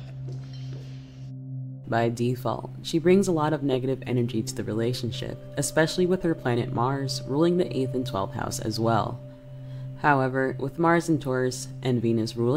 by default. She brings a lot of negative energy to the relationship, especially with her planet Mars ruling the 8th and 12th house as well. However, with Mars in Taurus and Venus ruling